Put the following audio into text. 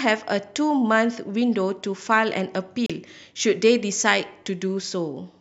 have a two month window to file an appeal should they decide to do so